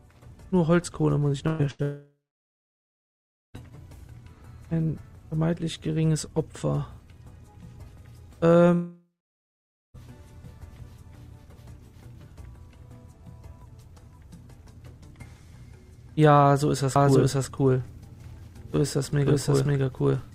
Nur Holzkohle muss ich noch herstellen, ein vermeintlich geringes Opfer. Ähm... Ja, so ist das cool. So ist das mega cool.